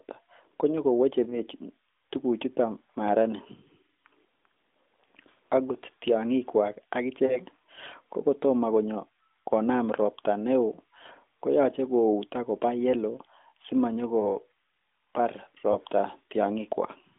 konyogo weche tuguchuton maranet akot tiong'ikuak akichek kokotoma konaam robta koyoche kouuto kobaa yelo komabar robta tiong'ikuak